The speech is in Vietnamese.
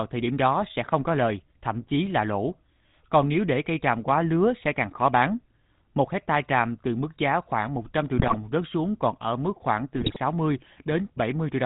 thời điểm đó sẽ không có lời, thậm chí là lỗ. Còn nếu để cây tràm quá lứa sẽ càng khó bán. Một hecta tràm từ mức giá khoảng 100 triệu đồng rớt xuống còn ở mức khoảng từ 60 đến 70 triệu